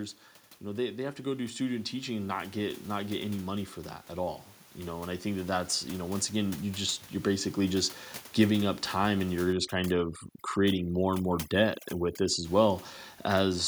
you know they, they have to go do student teaching and not get not get any money for that at all you know and i think that that's you know once again you just you're basically just giving up time and you're just kind of creating more and more debt with this as well as